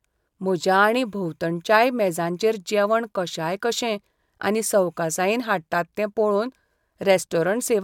म्हज्या आनी भोंवतणच्याय मेजांचेर जेवण कशायकशें आनी सवकासायेन हाडटात तें पळोवन रेस्टॉरंट सेवा